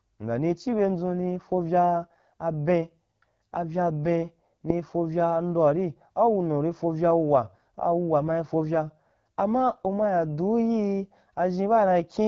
umby nu chi byendʒun nifavya aben aywa aben ben nii fovya ndoari au wunu uri fovya wuwa a wuwa ri fovya, ama uma ya duu yii a ʒhin ba ra kyǐn